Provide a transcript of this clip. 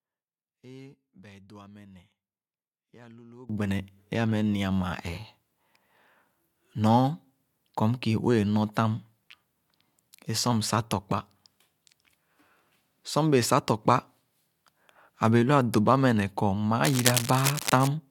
ẽẽ bã do-amene ẽ-alu bo gbene ẽ ameh nia mãã-ẽẽ nɔr kɔr mkii wɛɛ nɔ-tam ẽ sor msah tɔkpà. Sor mbẽẽ sah tɔkpa a-bẽẽ lu adoba ménẹ́ kɔr mmaa yira baa tam,